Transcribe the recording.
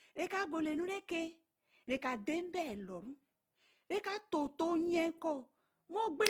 re ka gbola nu re ka dai beāl re tortoe ye kōō wey ogbere